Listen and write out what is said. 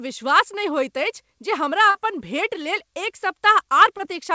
विश्वास नहि होइत अछि जे हमरा अपन भेट लेल एक सप्ताह आर प्रतीक्षा